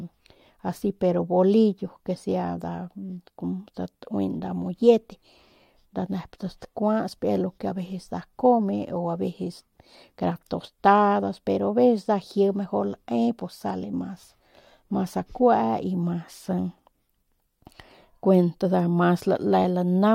asi pero bolillo que sea nda kun tauin nda mollete nda nep ya stakuastspes lo que a veces nda come o a veces kara tostadas pero a veces nda laiji mejor laui pus sale mas mas akue y masa masa kuent nda kuent masa la le lanaug